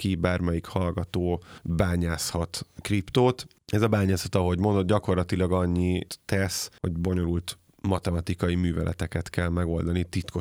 bármelyik hallgató bányászhat kriptót. Ez a bányászat, ahogy mondod, gyakorlatilag annyit tesz, hogy bonyolult matematikai műveleteket kell megoldani,